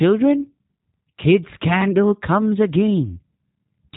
children! Kids Candle comes again.